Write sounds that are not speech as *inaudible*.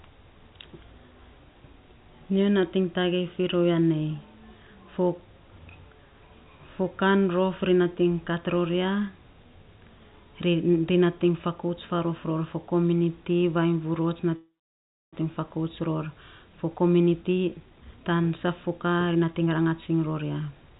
*noise* nyo nating tagei fi rou ya nei fo *hesitation* kan rof ri nating kat ror ya, ri nating fakuat ror community fo vurots nating fakouts ror fo komuniti ta saf fo ka ri nating rangats ror ya. *hesitation*